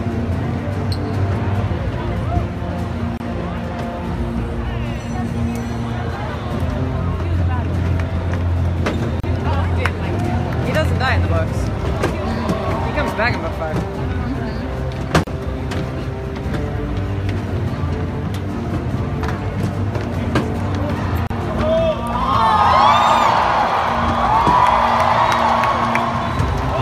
die in the books. He comes back in book five.